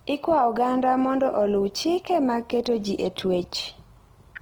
Ikwa oganda mondo oluw chike mag keto ji e twech.